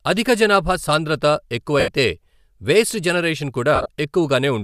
అధిక జనాభా సాంద్రత ఎక్కువయితే వేస్ట్ జెనరేషన్ కూడా ఎక్కువగానే